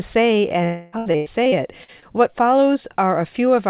say, and how they say it. What follows are a few of